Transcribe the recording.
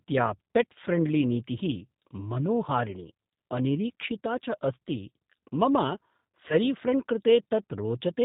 Pet फ्रेण्ड्लीनीतिः मनोहारिणी, अनिरीक्षिता च अस्ति मम फेरिफ्रेण्ड् कृते तत् रोचते!